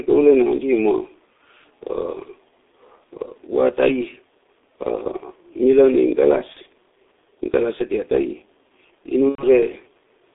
kaule nakandi ma, vua tai ma mila na i galas, i galas atia tai lnunure